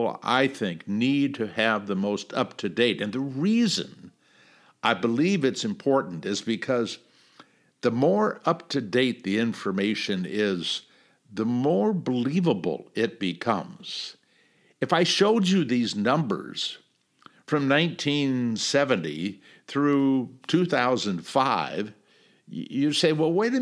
I think need to have the most up to date. And the reason I believe it's important is because the more up to date the information is, the more believable it becomes. If I showed you these numbers from 1970 through 2005, you say, well, wait a